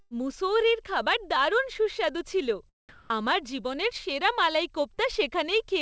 মুসৌরির খাবার দারুণ সুস্বাদু ছিল। আমার জীবনের সেরা মালাই কোপ্তা সেখানেই